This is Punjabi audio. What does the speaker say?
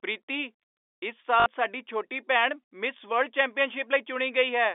ਪ੍ਰੀਤੀ! ਇਸ ਸਾਲ ਸਾਡੀ ਛੋਟੀ ਭੈਣ ਮਿਸ ਵਰਲਡ ਚੈਂਪੀਅਨਸ਼ਿਪ ਲਈ ਚੁਣੀ ਗਈ ਹੈ!